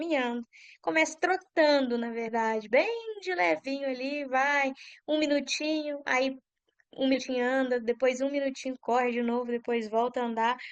caminhando, comece trotando, na verdade, bem de levinho ali, vai um minutinho, aí um minutinho anda, depois um minutinho corre de novo, depois volta a andar,